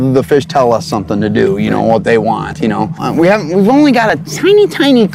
the fish tell us something to do. You know what they want. You know uh, we haven't. We've only got a tiny, tiny